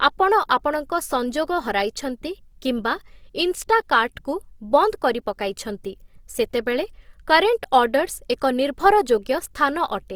ଆପଣ ଆପଣଙ୍କ ସଂଯୋଗ ହରାଇଛନ୍ତି କିମ୍ବା ଇନଷ୍ଟାକାର୍ଟକୁ ବନ୍ଦ କରିପକାଇଛନ୍ତି, ସେତେବେଳେ 'କରେଣ୍ଟ ଅର୍ଡ଼ର୍ସ' ଏକ ନିର୍ଭରଯୋଗ୍ୟ ସ୍ଥାନ ଅଟେ